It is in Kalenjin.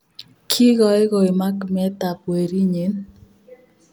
Kigoi koimak meetab werinyin